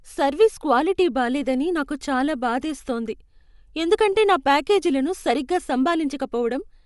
service quality బాలేదని నాకు చాలా బాధేస్తోంది, ఎందుకంటే నా ప్యాకేజీలను సరిగ్గా సంభాళించక పోవటం